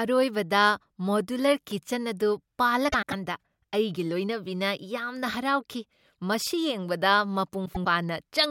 ꯑꯔꯣꯏꯕꯗ modular kitchen ꯑꯗꯨ ꯄꯥꯜꯂꯀꯥꯟꯗ ꯑꯩꯒꯤ ꯂꯣꯏꯅꯕꯤꯅ ꯌꯥꯝꯅ ꯍꯔꯥꯎꯈꯤ꯫ ꯃꯁꯤ ꯌꯦꯡꯕꯗ ꯃꯥꯄꯨꯡ ꯐꯥꯅ ꯆꯪ